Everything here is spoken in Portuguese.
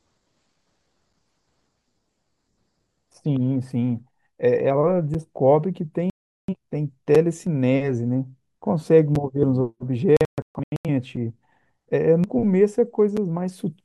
Sim, sim. É, ela descobre que tem, tem telecinese, né? Consegue mover os objetos com a mente É, no começo é coisas mais